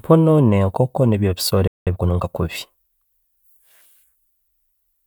Empuunu ne'enkooko nibyo ebiisooro ebinuunka kubi.